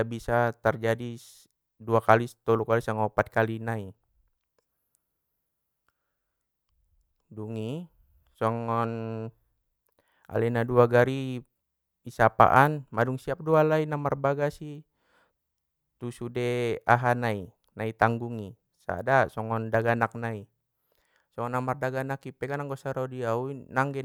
bisa terjadi dua kali tolu kali sanga opat kali nai. Dungi songon alai na dua gari, i sapaan mandung siap do alai na marbagas i, tu sude aha nai na i tanggungg i sada, songgon daganak nai, songon na mar daganak i pe kan saro dia au nangge